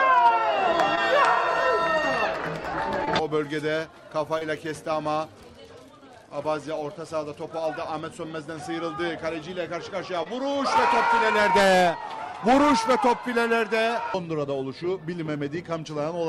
o bölgede kafayla kesti ama Abazya orta sahada topu aldı. Ahmet Sönmez'den sıyrıldı. Kaleciyle karşı karşıya vuruş ve top filelerde. Vuruş ve top filelerde. Londra'da oluşu bilinmemediği kamçılayan